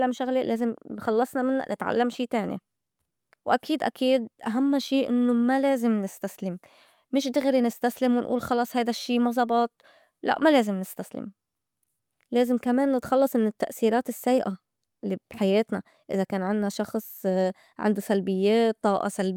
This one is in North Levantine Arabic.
شغلة لازم خلّصنا منّا نتعلّم شي تاني، وأكيد- أكيد أهمّا شي إنّو ما لازم نستسلم مش دغري نستسلم ونقول خلص هيدا الشّي ما زبط لأ ما لازم نستسلم. لازم كمان نتخلّص من التأثيرات السّيئة الي بي حياتنا إذا كان عنّا شخص عندوا سلبيّات طاقة سلبيّة